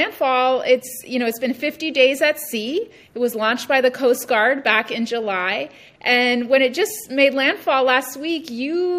landfall, it's, you know, it's been 50 days at sea. It was launched by the Coast Guard back in July. And when it just made landfall last week, you